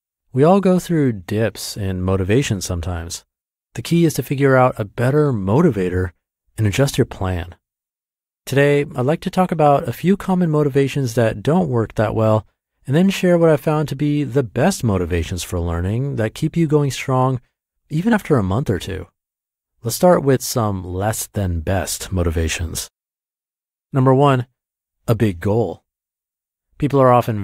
We all go through dips in motivation sometimes. The key is to figure out a better motivator and adjust your plan. Today, I'd like to talk about a few common motivations that don't work that well and then share what I found to be the best motivations for learning that keep you going strong even after a month or two. Let's start with some less than best motivations. Number one, a big goal. People are often